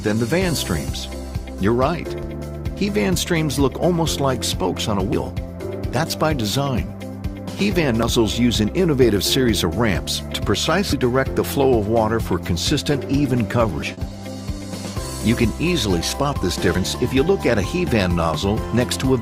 than the VAN streams. You're right. HE-VAN streams look almost like spokes on a wheel. That's by design. HE-VAN nozzles use an innovative series of ramps to precisely direct the flow of water for consistent, even coverage. You can easily spot this difference if you look at a HE-VAN nozzle next to a